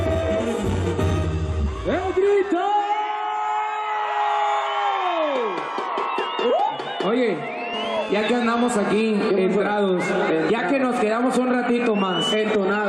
ya que andamos aquí entrados, ya que nos quedamos un ratito más entonados,